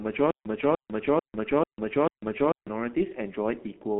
majority minorities enjoy equal